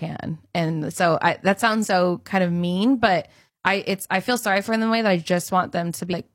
can. And so I, that sounds so kind of mean, but I it's I feel sorry for them in the way that I just want them to be like